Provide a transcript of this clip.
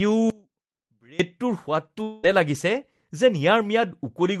U, ব্ৰেডটোৰ সোৱাদটো এনে লাগিছে যেন ইয়াৰ ম্যাদ উকলি